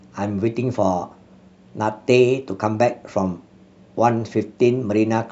I'm waiting for Nanette to come back from One fifteen Marina